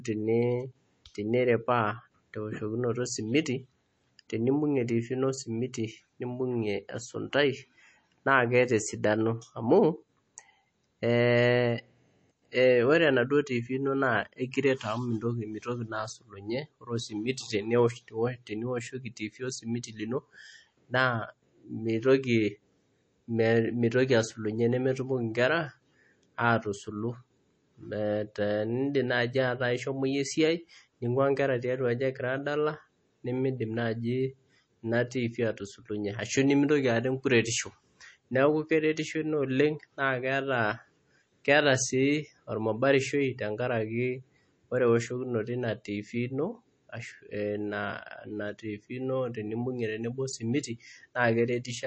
teniripaa te oshokinotot esimiti, tenimbung'e tifii ino simiti, nimbung'ie esuntai, naa keeta esidano amuu, ore enaduo tifii ino naa ekiret amu meitoki duo asulunye, ore esimiti tenewoshoki etifii osimiti lino, naa meitoki, meitoki asulunye, nemetumoki inkera aatusulu, maa teneidnim nai metaa ishomo iyie esiaai, ning'uaa inkera tiatu aji egira aadala, nemeidim naaji ina tifii atusulunye ashu nimintoki aata enkuretisho. Naaku keretisho ina oleng, naa keata, keata sii olmubarishoi tengaraki ore oshokinoto eina tifii ino ashu ina tifii ino tenimbung'e tenebo osimiti, naa keretisho